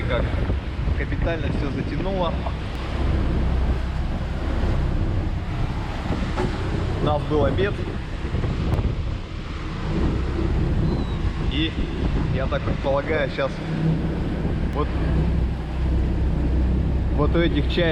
как капитально все затянуло. У нас был обед. И я так предполагаю, сейчас вот, вот у этих чаек